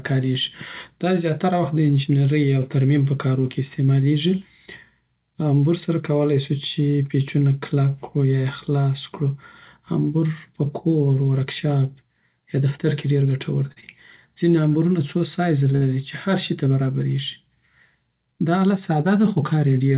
کارېږي. دا زیاتره وخت د انجینرۍ او ترمیم په کارونو کې استعمالېږي. امبور سره کولای سو پیچونه کلک کړو یا یی خلاص کړو امبور په کور، ورکشاپ یا دفتر کې ډېر ګټور دی. ځینې امبورونه څو سایزه لری چی هر شی ته برابرېږي. دا آله ساده ده، خو کار یې ډېر